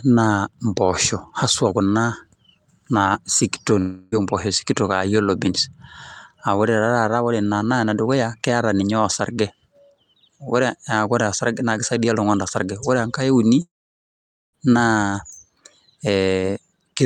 naa impoosho , haswa mpoosho sikitok iyiook imposho sikitok ashu yellow beans. Aa ore ta ta taata ore ene dukuya keeta ninye osarge , Ore osarge naa kisaidia , naa kisaidia oltungani torsarge. Ore enkae euni naa ee